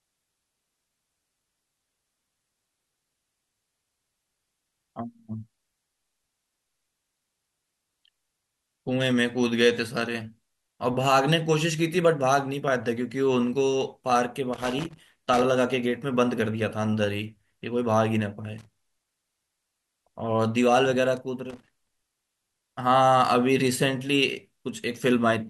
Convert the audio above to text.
हाँ, कुएं में कूद गए थे सारे और भागने की कोशिश की थी बट भाग नहीं पाए थे क्योंकि वो उनको पार्क के बाहर ही ताला लगा के गेट में बंद कर दिया था अंदर ही ये कोई भाग ही ना पाए और दीवार वगैरह कूद रहे हाँ अभी रिसेंटली कुछ एक फिल्म आई